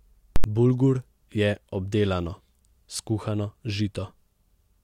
Bulgur je obdelano, skuhano žito.